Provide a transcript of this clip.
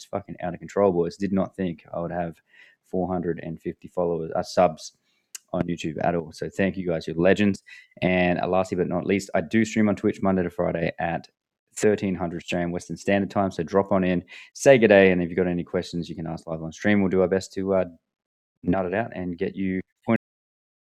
fucking out of control, boys. Did not think I would have 450 followers, uh, subs on YouTube at all. So thank you guys, you're legends. And uh, lastly but not least, I do stream on Twitch Monday to Friday at 1300 Australian Western Standard Time. So drop on in, say good day, and if you've got any questions, you can ask live on stream. We'll do our best to uh, nut it out and get you pointing